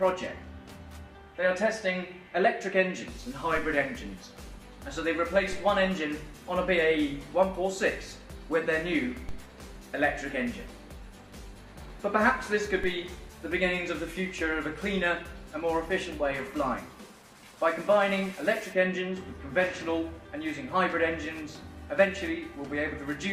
project they are testing electric engines and hybrid engines. And so they've replaced one engine on a BAE 146 with their new electric engine. But perhaps this could be the beginnings of the future of a cleaner and more efficient way of flying. By combining electric engines with conventional and using hybrid engines, eventually we'll be able to reduce